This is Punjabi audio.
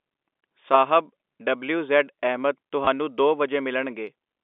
ਸਾਹਬ (ਡਬਲਯੂ. ਜ਼ੈਡ. ਅਹਿਮਦ) ਤੁਹਾਨੂੰ ਦੋ ਵਜੇ ਮਿਲਣਗੇ.